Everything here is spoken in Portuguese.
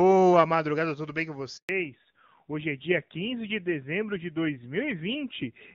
boa madrugada, tudo bem com vocês? Hoje é dia 15 de dezembro de 2020.